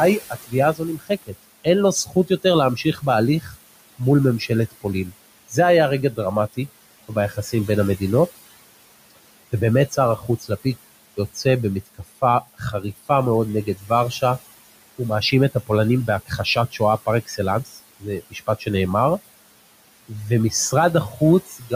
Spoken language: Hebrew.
התביעה הזו נמחקת. אין לו זכות יותר להמשיך בהליך מול ממשלת פולין. זה היה רגע דרמטי ביחסים בין המדינות, ובאמת שר החוץ לפיד יוצא במתקפה חריפה מאוד נגד ורשה. הוא מאשים את הפולנים בהכחשת שואה פר אקסלנס, זה משפט שנאמר, ומשרד החוץ